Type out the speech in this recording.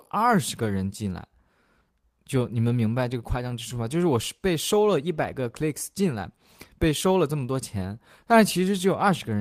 二十个人进来。就你们明白这个夸张之处吗？就是我是被收了一百个 clicks 进来，被收了这么多钱，但是其实只有二十个人